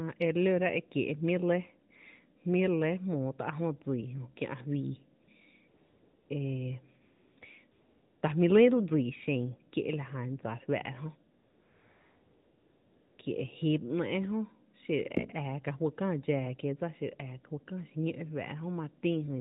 Jää e re lóra e kiee’ jmíi’ re lɇ jmí re lɇ ere jmóo tá’ jö dsiii jö kiä’ fíi, e ta jmí’ lýn ro dsii xen kié’ la jna dsa re fáára jö kie’ jí ba ‘nɇ jö xiro e ⱥⱥ ka juý käá dxáá kié’ dsá xiro ää ka juý kää xiñó’ re fáá’ra jö ma re tín jyn